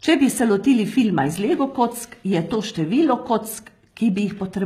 Če bi se lotili filma iz lego kock, je to število kock, ki bi jih